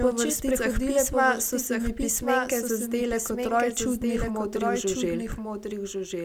oči sprehodile po vrsticah pisma, so se mi pismenke zazdele kot roj čudnih modrih žuželk.